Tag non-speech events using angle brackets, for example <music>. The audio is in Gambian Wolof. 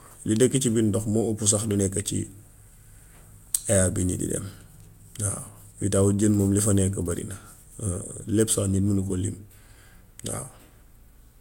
Li dëkk ci biit ndox moo ëpp sax li nekk air bii nii di dem waaw. Witaawut jën moom li fa nekk barina. <hesitation> Lépp sax nit munu ko lim waaw.